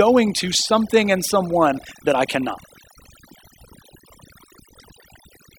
going to something and someone that I cannot.